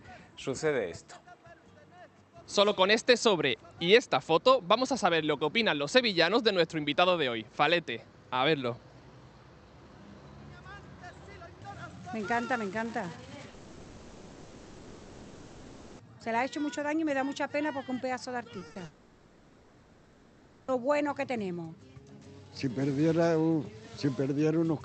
sucede esto. Solo con este sobre y esta foto vamos a saber lo que opinan los sevillanos de nuestro invitado de hoy, Falete. A verlo. Me encanta, me encanta. Se le ha hecho mucho daño y me da mucha pena porque es un pedazo de artista. bueno que tenemos. Si perdiera, perdiera unos